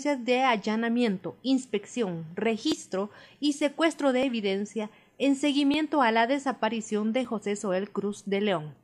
de allanamiento, inspección, registro y secuestro de evidencia en seguimiento a la desaparición de José Soel Cruz de León